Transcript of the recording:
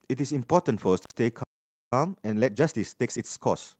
it is important for us to stay calm and let justice takes its course